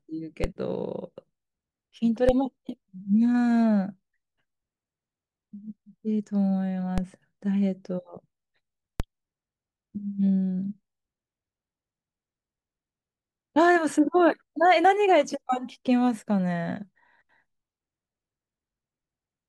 いうけど、筋トレも、うん、いいと思います。ダイエット。うん。あでもすごい。な、何が一番聞きますかね。